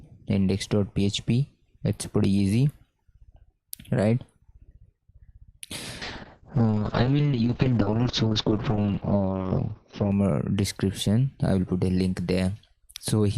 index.php it's pretty easy right uh, i mean you can download source code from uh, from a description i will put a link there so here